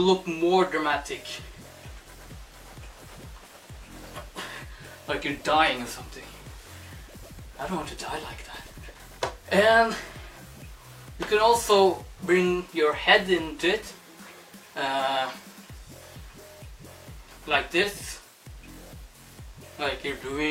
look more dramatic. like you're dying or something. I don't want to die like that. And you can also bring your head into it. Uh, like this. Like you're doing,